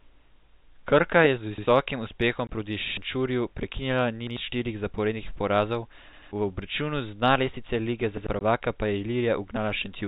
Krka je z visokim uspehom proti Šenčurju prekinila niz štirih zaporednih porazov, v obračunu z dna lestvice lige za prvaka pa je Ilirija ugnala Šentjur.